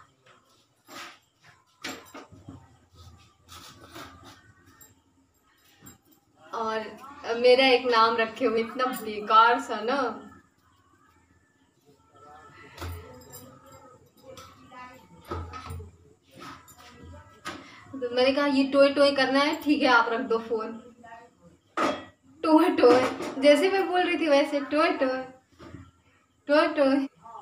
और मेरा एक नाम रखे हुए इतना बेकार सा ना मैंने कहा ये टोए टोए करना है ठीक है आप रख दो फ़ोन टोए टोए जैसे मैं बोल रही थी वैसे टोए टोए टोए टोए